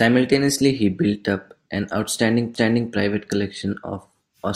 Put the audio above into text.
Simultaneously he built up an outstanding private collection of